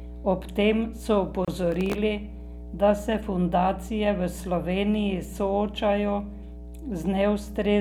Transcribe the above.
Ob tem so opozorili, da se fundacije v Sloveniji soočajo z neustreznim